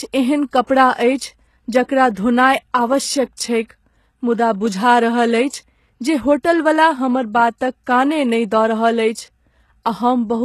एहन कपड़ा अछि जकरा धोनाय आवश्यक छैक मुदा बुझा रहल अछि जे होटलवला हमर बातक काने नहि दऽ रहल अछि आ हम